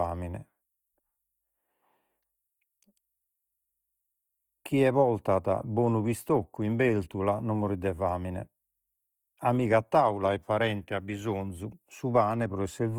famine. Chie portat bonu pistoccu in bértula, non morit de famine. Amigu a taula et parente a bisonzu, su pane pro esser